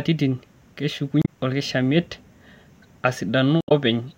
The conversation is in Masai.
atitin, keshukunye olkishamiet asidanu openy